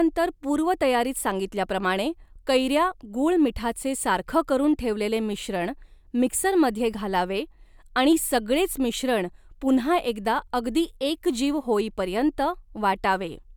त्यानंतर पूर्वतयारीत सांगितल्याप्रमाणे कैऱ्या गूळ मिठाचे सारखं करून ठेवलेले मिश्रण मिक्सरमध्ये घालावे आणि सगळेच मिश्रण पुन्हा एकदा अगदी एकजीव होईपर्यंत वाटावे.